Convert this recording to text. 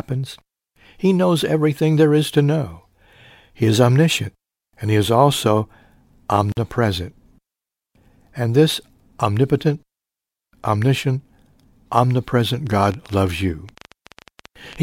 happens? He knows everything there is to know. He is omniscient, and he is also omnipresent. And this omnipotent, omniscient, omnipresent God loves you. He